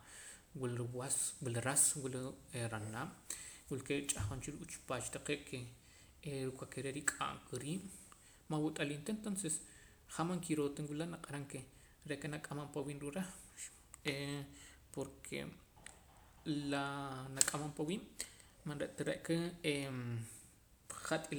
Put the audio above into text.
wula ruwas wula ras wula ranaab' wulkee ch'ahqon cha ruchpach taqee' ke ee ruu' kakere' rik'am ka riib' man wat'aliim ta entonces han man kiroo ta nwula' naq'aram re'ka nak'amam pa awiib' ruu' reh ee porque laa nak'amam pa awiib' man re'ta re'ka hat